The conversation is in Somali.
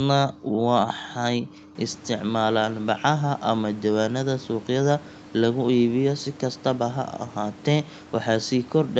waxay isticmaalaan bacaha ama jawaanada suuqyada lagu iibiyo. Si kastaba ha ahaatee, waxaa sii kordhaya